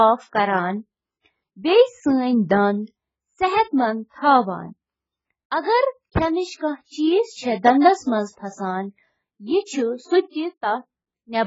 تازٕ تھاوان